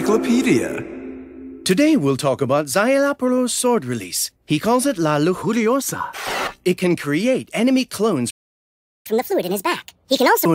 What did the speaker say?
Encyclopedia. Today we'll talk about Szayelaporro's sword release. He calls it La Lujuriosa. It can create enemy clones from the fluid in his back. He can also